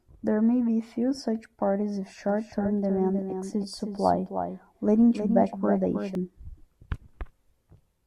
There may be few such parties if short-term demand exceeds supply, leading to backwardation.